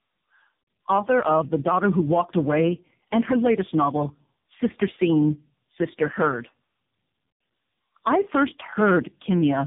author of The Daughter Who Walked Away and her latest novel, Sister Seen, Sister Heard. I first heard Kimia